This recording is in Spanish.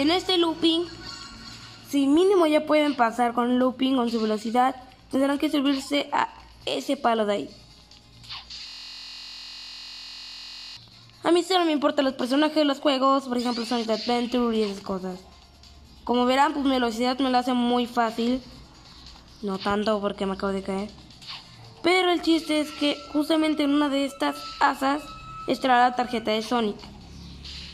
en este looping, si mínimo ya pueden pasar con looping, con su velocidad, tendrán que servirse a ese palo de ahí. A mí solo me importan los personajes de los juegos, por ejemplo Sonic Adventure y esas cosas. Como verán, pues mi velocidad me lo hace muy fácil. No tanto porque me acabo de caer. Pero el chiste es que justamente en una de estas asas estará la tarjeta de Sonic.